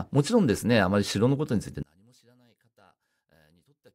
あ、もちろんですねあまり城のことについて何も知らない方にとってはき